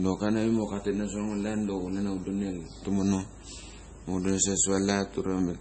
inok klan avik kokatet masorango chalan dok klan hundonel tumo. Ma hundonel sevahat ura